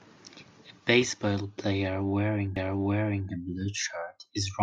A baseball player wearing a blue shirt is